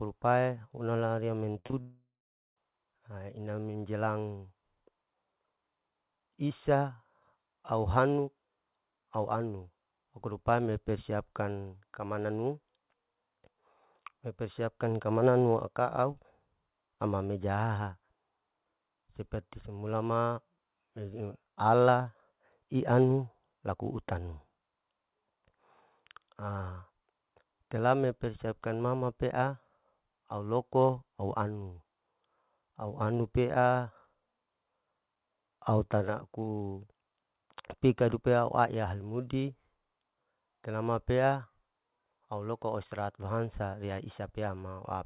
akurupae una la riya mentudo ina menjelang isa au hanu, au anu, hoku rupae mempersiapakan keamananu, mempersipkan keamananu aka au ama meja haha seperti semula ma ala ianu laku utanu. setelah mempersiapkan mama pea au loko au anu, au anu pea au tanaku pikadu pea aiya halamudi ite nama pea au loko au istrahat lohansa riya isa pea ma